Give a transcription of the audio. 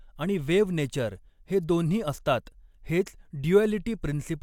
आणि wave nature हे दोन्ही असतात हेच ड्युॲलिटी प्रिन्सिपल